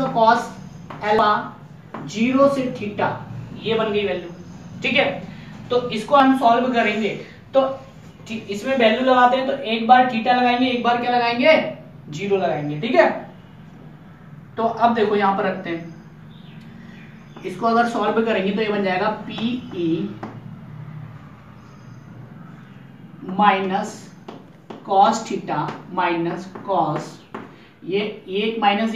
का cos alpha zero से theta ये बन गई वैल्यू ठीक है तो इसको अगर हम सॉल्व करेंगे तो इसमें वैल्यू लगाते हैं तो एक बार थीटा लगाएंगे एक बार क्या लगाएंगे जीरो लगाएंगे ठीक है तो अब देखो यहां पर रखते हैं इसको अगर सॉल्व करेंगे तो ये बन जाएगा PE minus cos theta minus cos ये ये एक माइनस